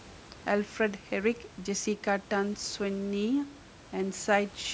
Alfred Eric Jessica Tan Soon Neo and Syed